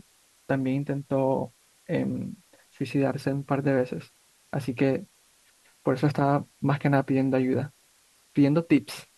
también intentó em, suicidarse un par de veces, así que por eso estaba más que nada pidiendo ayuda, pidiendo tips,